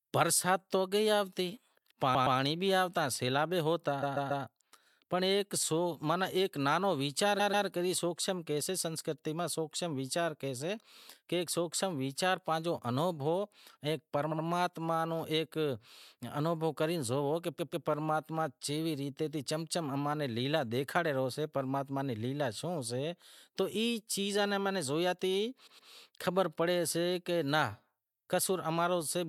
برسات تو اگے ئی آوتی، پانڑی بھی آوتا سیلاب بھی ہوتا پنڑ ایک نانو ویچار کرے سوکشم کہیسیں سنسکرتی ماں سوکشم ویچار کہیسیں کہ ایک ویچار سوکشم پانجو انوکھو، پرماتما رو ایک انوبھو کری زو ایک پرماتما کیوی ریت چم چم امیں لیلا دیکھاڑے ریو سے پرماتما ری لیلا شوں سے، تو ای چیزاں ری امیں زویا سیں خبر پڑے ناں قصور اماں رو سے پر